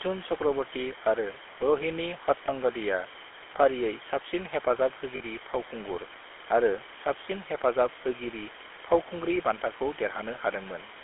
मिथुन चक्रवर्ती आरो रोहिणी हट्टंगडीया फारियै साबसिन हेफाजाब होगिरि फावखुंगुर आरो साबसिन हेफाजाब होगिरि फावखुंग्रि बान्थाखौ देरहानो हादोंमोन।